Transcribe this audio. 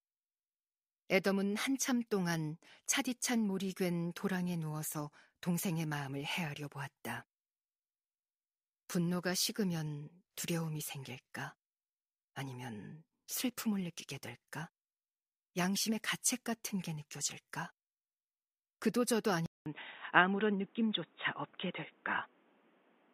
에덤은 한참 동안 차디찬 물이 괜 도랑에 누워서 동생의 마음을 헤아려 보았다. 분노가 식으면 두려움이 생길까? 아니면 슬픔을 느끼게 될까? 양심의 가책 같은 게 느껴질까? 그도 저도 아니면 아무런 느낌조차 없게 될까?